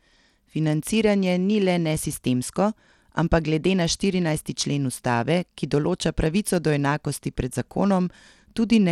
Financiranje ni le nesistemsko, ampak glede na štirinajsti člen ustave, ki določa pravico do enakosti pred zakonom, tudi